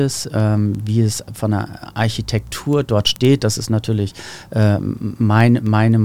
ähm, wie es von der Architektur dort steht, das ist natürlich ähm, mein, meine,